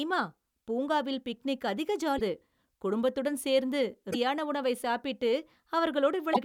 சீமா, பூங்காவில் பிக்னிக் அதிக ஜாலியாக இருந்தது. குடும்பத்துடன் சேர்ந்து ருசியான உணவை சாப்பிட்டு அவர்களோடு